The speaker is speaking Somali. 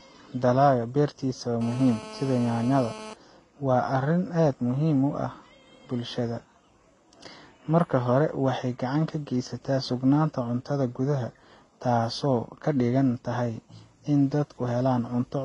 dalagga beertisa wa muhim, sida yaanyada, waa arrin aad muhiim ugu ah bulshada. Marka hore, waxay gacan ka geysataa sugnaanta cuntada gudaha, taasoo ka dhigan tahay in dadku helaan cunto